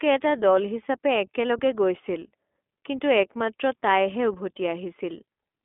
এটা দল হিচাপে একেলগে গৈছিল কিন্তু একমাত্ৰ তাইহে উভতি আহিছিল।